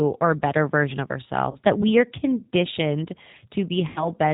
or better version of ourselves that we are conditioned to be bent